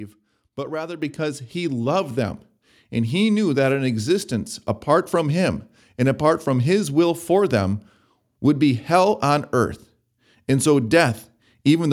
but rather because he loved them. And he knew that an existence apart from him and apart from his will for them would be hell on earth. And so, death, even